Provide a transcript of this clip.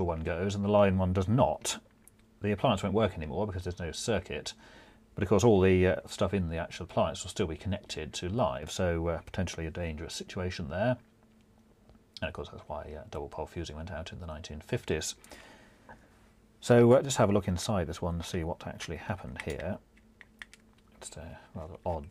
one goes and the line one does not, the appliance won't work anymore because there's no circuit. But of course all the uh, stuff in the actual appliance will still be connected to live, so uh, potentially a dangerous situation there. And of course that's why uh, double pole fusing went out in the 1950s. So uh, just have a look inside this one to see what actually happened here. It's a rather odd